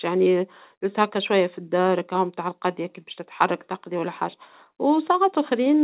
نقعد شوية في الدار، نتاع القضية باش تتحرك تقضي ولا حاجة ، وساعات اخرين